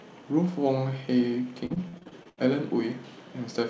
Ruth Wong Hie King Alan Oei and Stephanie